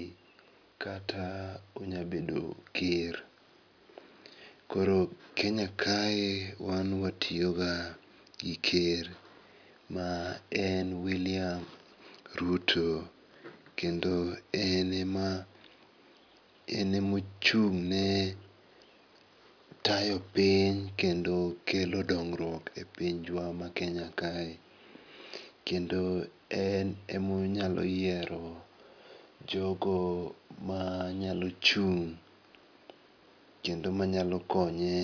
kata onyabedo ker. Koro Kenya kae wan watioga gi ker maen William Ruto, kendo ene maochung'ne tayo piny kendo kelo dongruok e pinjwa maKenya kae, kendo en emonyalo yiero jogo manyalo chung', kendo manyalo konye